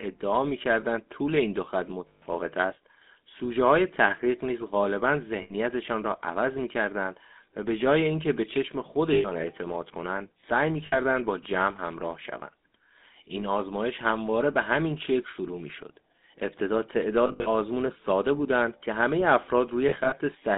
ادعا می کردن طول این دو خط متفاوت است سوژه های تحقیق نیز غالبا ذهنیتشان را عوض می کردن و به جای اینکه به چشم خودشان اعتماد کنند سعی می کردن با جمع همراه شوند این آزمایش همواره به همین شکل شروع می شد ابتدا تعدادی آزمون ساده بودند که همه افراد روی خط صحیح